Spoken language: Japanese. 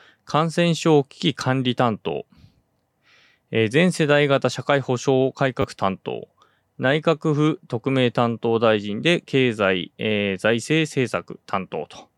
感染症危機管理担当、全世代型社会保障改革担当、内閣府特命担当大臣で経済、財政政策担当と